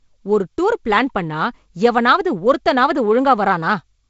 ஒரு tour plan பண்ணா எவனாவது ஒருத்தனாவது ஒழுங்கா வர்றான ?